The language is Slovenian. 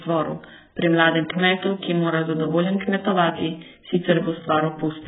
izvoru, pri mladem kmetu, ki mora zadovoljen kmetovati, sicer bo stvar opustil.